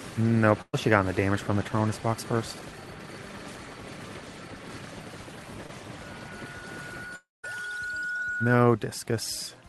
No, probably should have gotten the damage from the Tronus box first. No discus.